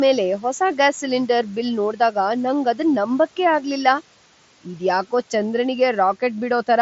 ಮೇಲೆ ಹೊಸ gas cylinder bill ನೋಡ್ದಾಗ ನಂಗ್ ಅದನ್ ನಂಬಕೆ ಆಗ್ಲಿಲ್ಲ. ಇದ್ ಯಾಕೋ ಚಂದ್ರನಿಗೆ ರಾಕೆಟ್ ಬಿಡೋ ತರ